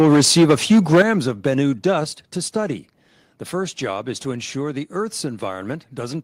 will receive a few grams of Bennu dust to study. The first job is to ensure the Earth's environment doesn't